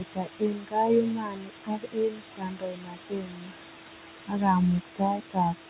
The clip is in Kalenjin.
eng kayumani ak eng kadoinatet nyin ak kamuktaet ab